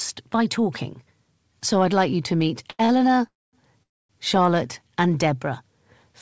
by talking. So I'd like you to meet Eleanor, Charlotte, and Debra.